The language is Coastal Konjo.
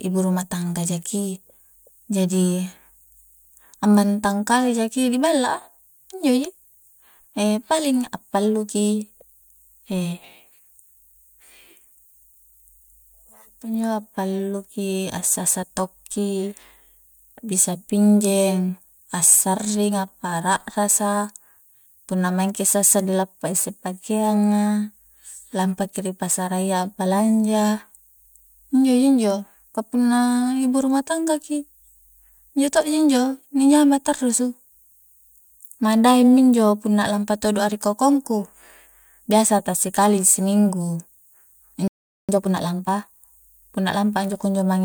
ibu rumah tangga jaki jadi ammantang kale jaki diballa'a injo ji paling a'pallu ki apanjo a'pallu ki, a sassa to'ki, bissa pinjeng, a sarring, a para'rasa, punna maing ki a sassa dilappa isse pakeang a lampaki ri pasara iya a balanja injo ji injo ka punna ibu rumah tangga ki iya todo ji injo di jama tarrusu madaeng mi injo punna a'lampa todo a ri kokong ku biasa ta sikali ji siminggu injo punna lampa-punna lampa a kunjo mange